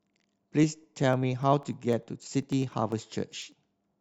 please tell me how to get to City Harvest Church